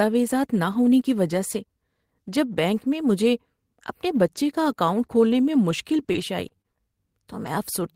دستاویزات نہ ہونے کی وجہ سے جب بینک میں مجھے اپنے بچے کا اکاؤنٹ کھولنے میں مشکل پیش آئی تو میں افسردہ